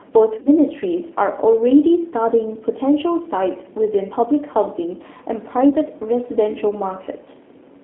both ministries are already studying potential sites within public housing and private residential market